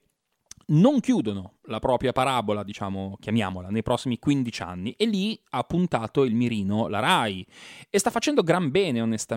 non chiudono la propria parabola, diciamo, chiamiamola, nei prossimi 15 anni e lì ha puntato il mirino la RAI e sta facendo gran bene onestamente,